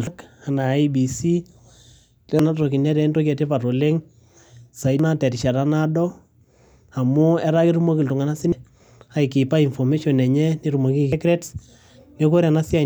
anaa IEBC neeku enatoki netaa entoki etipat oleng isaidia iltung'anak terishata naado amu etaa ketumoki iltung'anak aikipa information enye netumoki ae secrets neeku ore ena siai